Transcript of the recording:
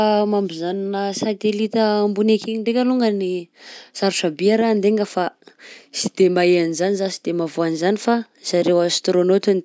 mampizanona satellite ambony akegny ndraika alongany sarotra bi araha handainga fa sy de mahay an'zany za, sy de mahavoa an'zany fa zareo astraunote no